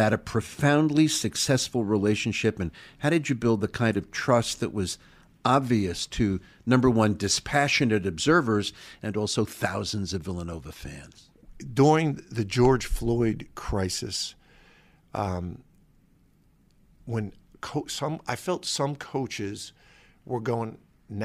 a profoundly successful relationship and how did you build the kind of trust that was obvious to number one dispassionate observers and also thousands of Villanova fans during the George Floyd crisis um, when co- some I felt some coaches were going